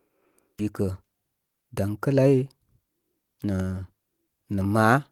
liikə doŋkalai nə nə maa,